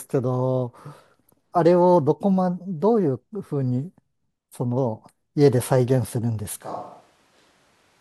すけど、あれをどこま、どういうふうに、その、家で再現するんですか